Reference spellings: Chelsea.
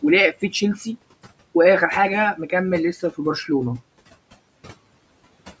ولعب في تشيلسي واخر حاجه مكمل لسه في برشلونه